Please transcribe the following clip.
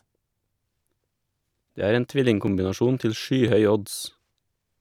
Det er en tvillingkombinasjon til skyhøy odds.